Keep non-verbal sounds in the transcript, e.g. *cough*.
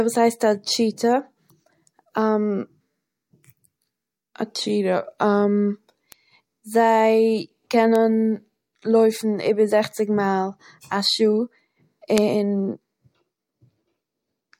וואס הייסט א טשיטע- א טשיטע, *hesitation* זיי קענען לויפן איבער זעכציג מייל א שעה און